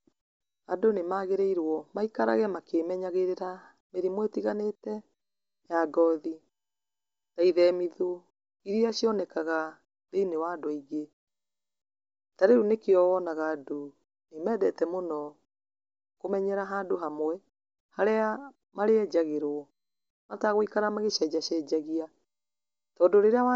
Andũ nĩ maragĩrĩirwo maikare makĩmenyagĩrĩra mĩrimũ ĩtiganĩte ya ngothi na ithemitho iria cionekaga thĩinĩ wa andũinĩ, ta rĩu nĩkĩo wonaga andũ mendaga kũmenyera handũ hamwe, harĩa enjagĩrwo mategũikara magĩcenjacenjagia, tondũ rĩrĩa